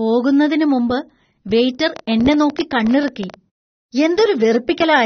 പോകുന്നതിനുമുമ്പ് വെയിറ്റർ എന്നെ നോക്കി കണ്ണിറുക്കി. എന്തൊരു വെറുപ്പിക്കലാ